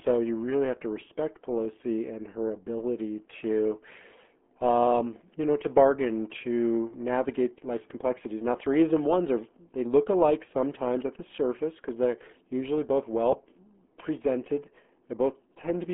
so you really have to respect Pelosi and her ability to, um, you know, to bargain, to navigate life's complexities. Now, threes and ones are they look alike sometimes at the surface because they're usually both well presented. They both tend to be